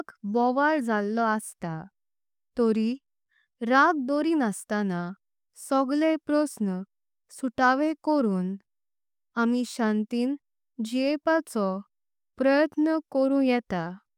बुवळ झालो असता। तोरी राग दोरीनास्तानां सगळे प्रश्न सुटावें। करून आमी शांतीं जीवपाचो प्रयत्न करू येता।